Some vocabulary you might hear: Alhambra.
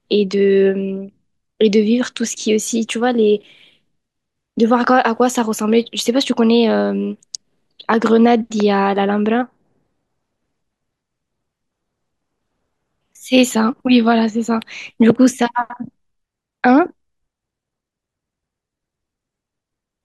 et de, euh, et de vivre tout ce qui est aussi, tu vois, les, de voir à quoi, à quoi ça ressemblait. Je sais pas si tu connais, euh, à Grenade, il y a l'Alhambra. C'est ça, oui, voilà, c'est ça. Du coup, ça, hein?